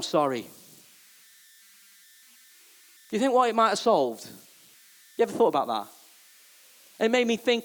sorry. You think what it might have solved? You ever thought about that? It made me think